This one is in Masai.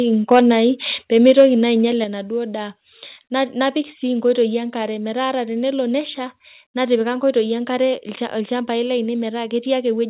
inkonai pemeitoki naa ainyal naduo daa, napik sii inkoitoi enkare metaa ata tenelo nesha natipika inkoitoi enkare ilchambai lainei metaa ketii ake eweji